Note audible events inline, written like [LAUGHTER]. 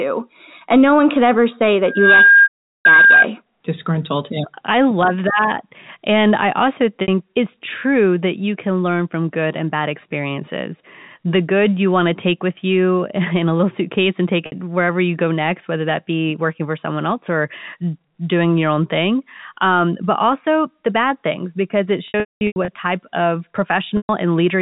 And no one could ever say that you left bad way disgruntled. Yeah. I love that. And I also think it's true that you can learn from good and bad experiences. The good you want to take with you [LAUGHS] in a little suitcase and take it wherever you go next, whether that be working for someone else or doing your own thing, um, but also the bad things because it shows you what type of professional and leader